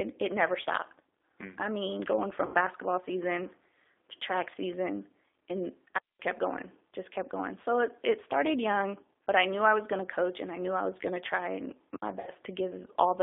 it never stopped. Mm. I mean, going from basketball season to track season and I kept going, just kept going. So it, it started young, but I knew I was going to coach and I knew I was going to try and my best to give all the